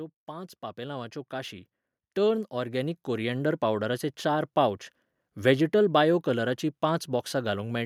पांच पांपेलावाच्यो काशी, टर्न ऑर्गेनिक कॉरियँडर पावडराचे चार पाव्च, व्हॅजिटल बायो कलराचीं पांच बॉक्सां घालूंक मेळटात?